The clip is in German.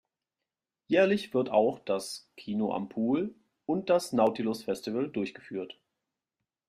Jährlich wird auch das 'Kino am Pool' und das 'Nautilus Festival' durchgeführt.